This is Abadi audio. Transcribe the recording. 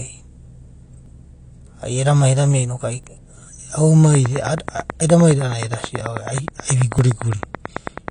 ai eda mai eda mia noku. aua mai. aida mai da ai eda sia ai vi guri guri